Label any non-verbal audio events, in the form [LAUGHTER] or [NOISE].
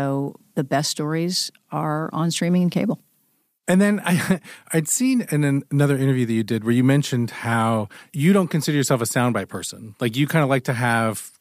So the best stories are on streaming and cable. And then I, would [LAUGHS] seen in an, another interview that you did where you mentioned how you don't consider yourself a soundbite person. Like you kind of like to have